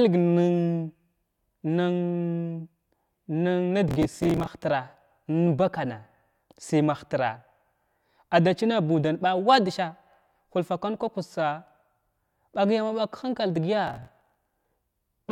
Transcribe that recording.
Kəlg nən nən nən nadət səy mah tra in bakana səy ma htra ada chima budan ba wadəsha hulfakwan ka kuztsa ɓagyama ɓag ka hənkal dgya